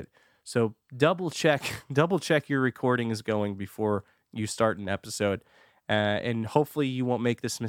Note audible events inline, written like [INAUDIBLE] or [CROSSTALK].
it. So double check, [LAUGHS] double check your recording is going before you start an episode. Uh, and hopefully you won't make this